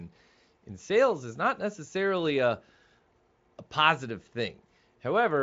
and in sales is not necessarily a a positive thing. However,